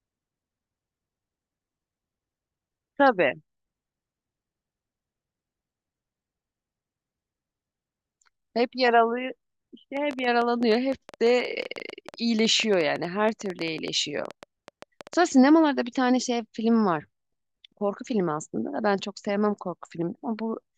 tabii. Hep yaralı, işte hep yaralanıyor, hep de e, iyileşiyor yani her türlü iyileşiyor. Sonra sinemalarda bir tane şey film var. korku filmi aslında. Ben çok sevmem korku filmi ama bu